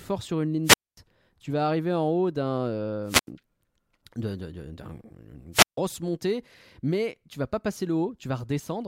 fort sur une ligne Tu vas arriver en haut d'un d'une grosse montée, mais tu vas pas passer le haut, tu vas redescendre.